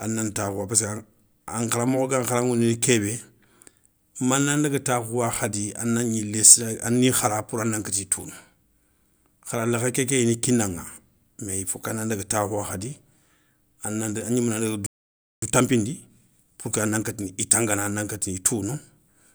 Ana ntakhou wa, pessé an, an kharamokho ga nkharaŋoudini kébé. mana ndaga takhouwa khadi ana gnile sa, ani khara poura nan kati tounou. khara lekhe ke ké i ni kinaŋa mais il faut ana ndaga takhouwa khadi, a gnimé nan daga dou tanpindi, pourque a na nkatini i tangana a na nkatini i tounou,